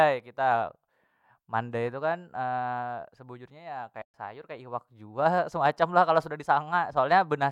kita, mandai tu kan sebujurnya ya kaya sayur kaya iwak jua semacam lo kalo sudah disanga soalnya be nasi